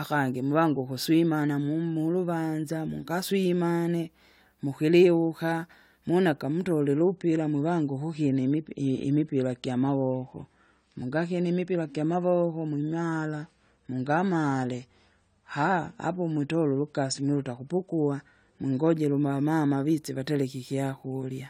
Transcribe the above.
Akangi muwanguku swimana mu- muluvanza mukaswimane, mukiliwuka, munaka mutole lupila mwivangu uhukina imipi- imipira kyamawoko. Mungakine imipira kyamavoko mwing'ara, mungamale haa! apo mwitole ulukasi muluta kupukuw, mwingojere uma mama vitse vatereke ikyakurya.